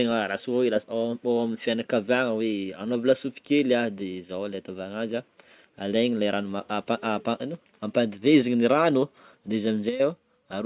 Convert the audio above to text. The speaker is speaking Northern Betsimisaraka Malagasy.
ndreky antegna de tsy mentsy voasana izy mazava ho azy alôha satria misy hodiny ratsiratsy be ze izy de